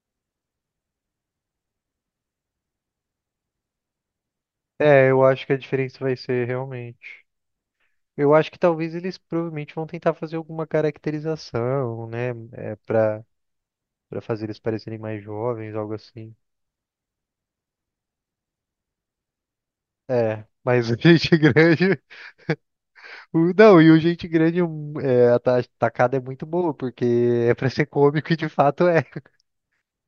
É, eu acho que a diferença vai ser realmente. Eu acho que talvez eles provavelmente vão tentar fazer alguma caracterização, né? É, pra, pra fazer eles parecerem mais jovens, algo assim. É, mas o gente grande. o- não, e o gente grande, um, é, a ta- tacada é muito boa, porque é pra ser cômico e de fato é.